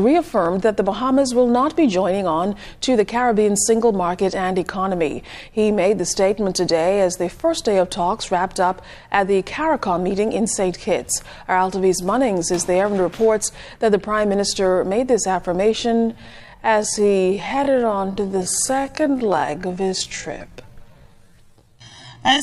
reaffirmed that the Bahamas will not be joining on to the Caribbean single market and economy. He made the statement today as the first day of talks wrapped up at the CARICOM meeting in St. Kitts. Our Altavis Munnings is there and reports that the Prime Minister made this affirmation as he headed on to the second leg of his trip. As